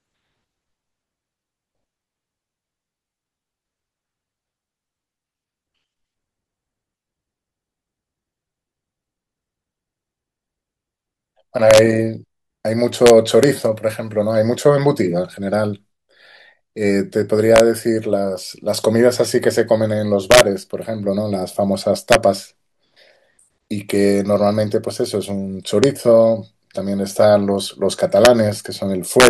Bueno, hay, hay mucho chorizo, por ejemplo, ¿no? Hay mucho embutido en general. Eh, te podría decir las, las comidas así que se comen en los bares, por ejemplo, ¿no? Las famosas tapas y que normalmente pues eso es un chorizo, también están los, los catalanes que son el fuet,